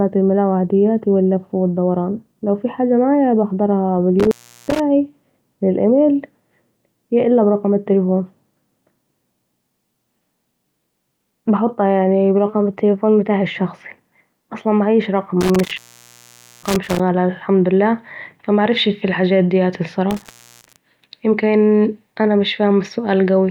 الملاوعه دياتي و اللف و الدوران لو في حاجه معاي بحضرها باليوزر بتاعي الايميل يا إلا برقم التليفون بحضرها برقم التليفون بتاعي الشخص... أصلا معيش رقم شغاله الحمدلله فا معرفش في الحجات دي الصراحه ، ويمكن أنا مش فاهمه السؤال قوي